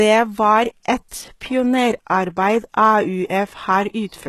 Det var et pionerarbeid AUF her